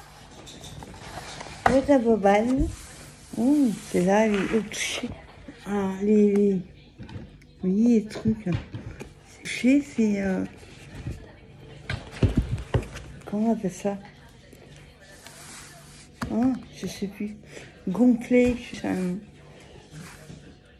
Le la bobane. Oh, là ah, les est touché Ah, les, Oui, les trucs. Là. touché, c'est... Euh, comment on appelle ça ah, Je sais plus. Gonflé, je ça.